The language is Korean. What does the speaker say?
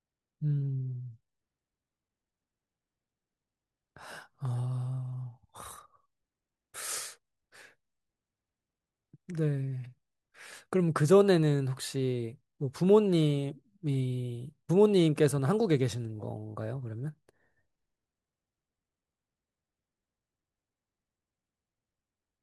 음, 아, 네. 그럼 그전에는 혹시 뭐 부모님이, 부모님께서는 한국에 계시는 건가요, 그러면?